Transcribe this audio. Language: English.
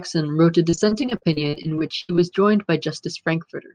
Jackson wrote a dissenting opinion in which he was joined by Justice Frankfurter.